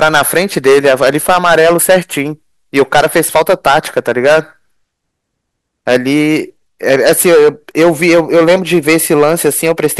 na frente dele, ali foi amarelo certinho. E o cara fez falta tática, tá ligado? Ali, é, assim, eu, eu vi, eu, eu lembro de ver esse lance assim, eu prestei